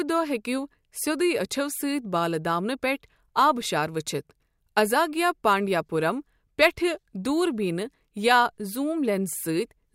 دۄہ ہیكو سیودیو أچھو سۭتۍ بالہٕ دامنہٕ پٮ۪ٹھٕ آبشار وٕچھِتھ، ازاگِیا پانڈیاپرم پیٹھٕ دوٗر بینہِ یا زوٗم لینزٕ سۭتۍ